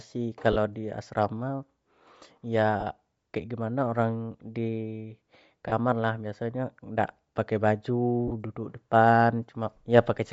kalau di asrama ya kek gimano orang di kamar lah, biaso nyo orang dak pake baju duduk depan cuma ya pake